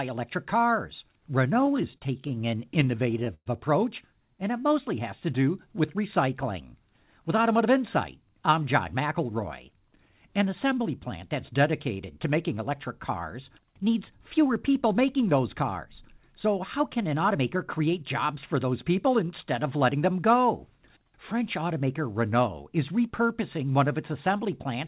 electric cars? Renault is taking an innovative approach, and it mostly has to do with recycling. With Automotive Insight, I'm John McElroy. An assembly plant that's dedicated to making electric cars needs fewer people making those cars. So, how can an automaker create jobs for those people instead of letting them go? French automaker Renault is repurposing one of its assembly plants